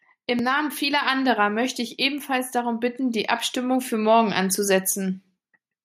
Im Namen vieler anderer möchte ich ebenfalls darum bitten, die Abstimmung für morgen anzusetzen.